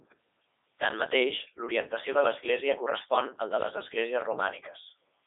Tanmateix, l'orientació de l'església correspon al de les esglésies romàniques.